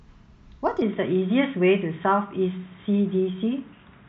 what is the easiest way to South East C D C